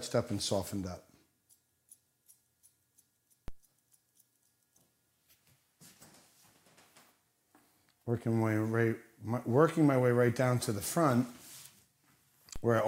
touched up and softened up. Working my, way, working my way right down to the front, where I